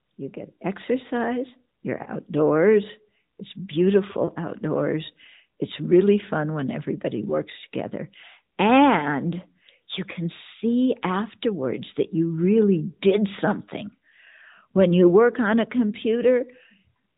You get exercise, you're outdoors, it's beautiful outdoors, it's really fun when everybody works together. And you can see afterwards that you really did something. When you work on a computer,